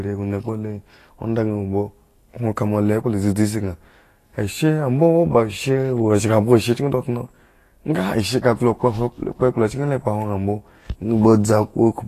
ashe wo shghabhgo ashe chki tnotno nga ashe akolo kpohwo klo kpo akpla chki la kan kpohoro aha mbo dzu kbhu